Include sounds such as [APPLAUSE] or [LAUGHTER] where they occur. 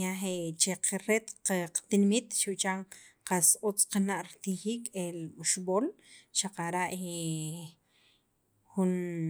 chek ret qatinimit xu' chan qas otz qana' ritijiik b'oxb'ol xaqara' [HESITATION] jun